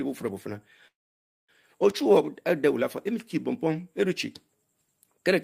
le bufurr etue fing. Ochuwe ade ariela-fal emiecki pom pom eructive keretor